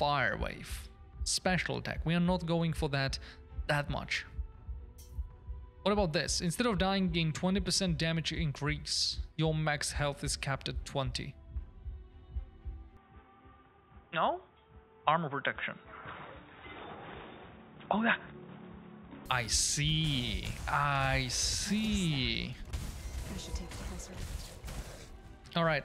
fire wave. Special attack, we are not going for that that much. What about this? Instead of dying, gain 20% damage increase. Your max health is capped at 20. No? Armor protection. Oh, that... I see. I see. Alright.